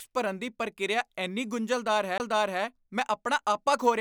ਭਰਨ ਦੀ ਪ੍ਰਕਿਰਿਆ ਇੰਨੀ ਗੁੰਝਲਦਾਰ ਹੈ, ਮੈਂ ਆਪਣਾ ਆਪਾ ਖੋ